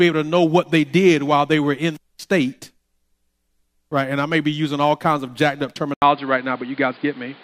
be able to know what they did while they were in state, right? And I may be using all kinds of jacked up terminology right now, but you guys get me.